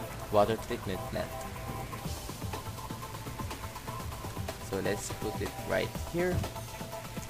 water treatment plant. So let's put it right here.